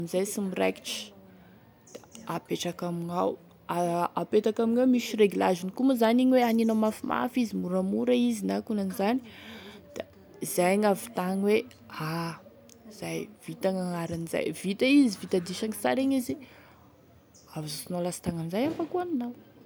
amzay sy miraikitry, da apetraky amignao, apetaky amigneo misy réglageny koa zany igny hoe haninao mafimafy izy aninao moramora izy akonanizany izay gn'ahavitagny hoe zay vita gn'agnarany zay, vita izy vita disagny, da azosonao latsagny amin'izay da afaky hoaninao.